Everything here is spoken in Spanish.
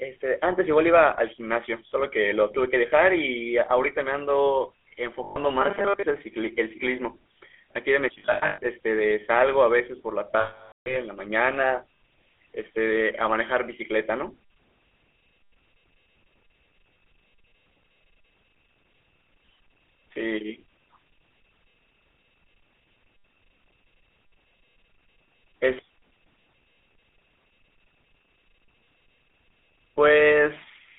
este, antes igual iba al gimnasio, solo que lo tuve que dejar y ahorita me ando enfocando más en lo que es el cicli- el ciclismo. Aquí de mi ciudad, este, de salgo a veces por la en la mañana, este, de- a manejar bicicleta, ¿no? Sí, es pues